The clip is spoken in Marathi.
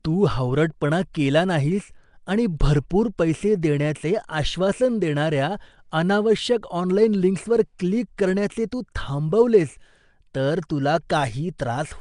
तू हावरटपणा केला नाहीस आणि भरपूर पैसे देण्याचे आश्वासन देणाऱ्या अनावश्यक ऑनलाइन लिंक्सवर क्लिक करण्याचे तू थांबवलेस तर तुला काही त्रास